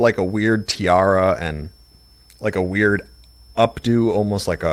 like a weird tiara and like a weird updo almost like